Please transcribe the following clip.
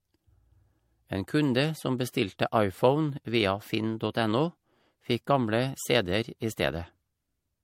En kunde som bestilte iphone via finn.no fikk gamle cd-er i stedet.